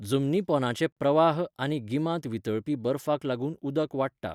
जमनीपोंदाचे प्रवाह आनी गिमांत वितळपी बर्फाक लागून उदक वाडटा.